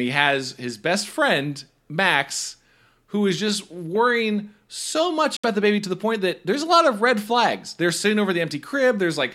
he has his best friend, Max, who is just worrying so much about the baby to the point that there's a lot of red flags. They're sitting over the empty crib, there's like